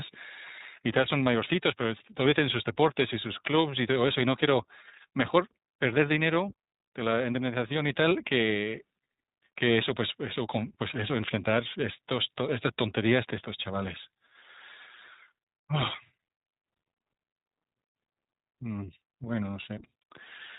y tal son mayorcitos, pero todavía tienen sus deportes y sus clubs y todo eso, y no quiero mejor perder dinero de la indemnización y tal que, que eso, pues eso, con- pues eso, enfrentar estos, to- estas tonterías de estos chavales. Ah, mm, bueno, no sé.